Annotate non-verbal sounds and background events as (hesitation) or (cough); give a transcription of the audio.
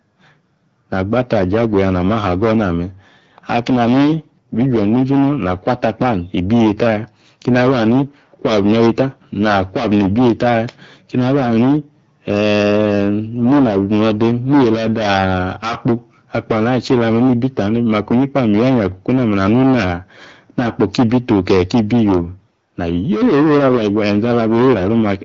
na gba ataje aguya na ami aha go̱ nami. Akeni aha ni mbi ju e̱nde̱ inzunu na kwata kpa ibi yeta ya, keni aba hani kwa abrino̱ nieta, na kwa abrino̱ ibi yeta ya. Keni aba hani (unintelligible) mu yeela ola (unintelligible) akpo ala chiela me̱ kibi ta. Maku inyi kpa miyianya ali kuku name̱ na nu. (hesitation) na akpo kibi to ke ki bi yio. (unintelligible) E̱nze ala biriro̱